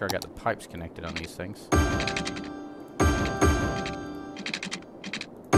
sure I got the pipes connected on these things.